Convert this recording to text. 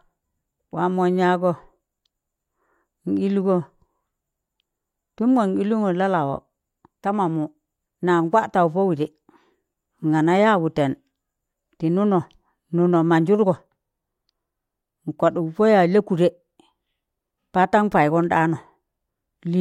waa mọ yaagọ n'ịlgọ tun mọn ịlụngọn la lawọ, ta mamụ, nan kwataụ pọ wịdị, n naga yaa wụtẹn tị nụnọ, nụnọ manjụdgọ, n'kwadụk pọ yaaz lakụdẹ, patan paịgọnɗaanọ